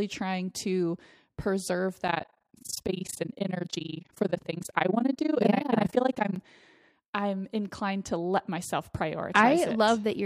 trying to preserve that space and energy for the things I want to do. Yeah. And I and I feel like I'm I'm inclined to let myself prioritize. I it. love that